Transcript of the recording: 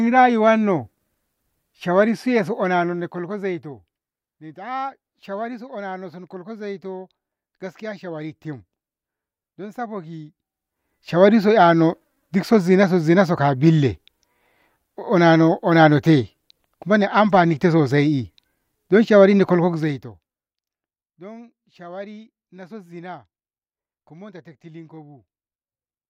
rayuwatno shofodissiya onano inkolko zai toh inta aah shawari onano inkolko zaito gaskiya shawari tim dan sabogi shawari so ano dikso zina so zina so aka bille onano onano te kona amfanit kete sosai ei dan shawarin inkolko zaito, don shawari nasos zina komontate ki tilinkobu